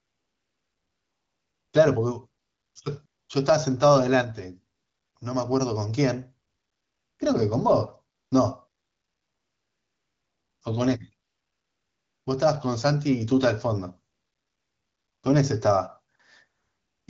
Claro, porque yo, yo estaba sentado adelante. No me acuerdo con quién. Creo que con vos. No. O con ese. Vos estabas con Santi y Tuta al fondo. Con ese estaba.